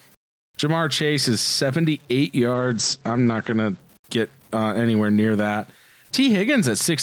Ja'Marr Chase is 78 yards. I'm not going to get uh, anywhere near that. Tee Higgins at